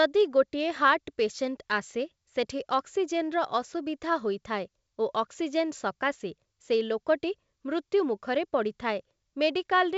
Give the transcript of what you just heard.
ଯଦି ଗୋଟିଏ heart patient ଆସେ, ସେଠି ଅକ୍ସିଜେନର ଅସୁବିଧା ହୋଇଥାଏ ଓ ଅକ୍ସିଜେନ ସକାଶେ ସେଇ ଲୋକଟି ମୃତ୍ୟୁ ମୁଖରେ ପଡ଼ିଥାଏ । ମେଡିକାଲରେ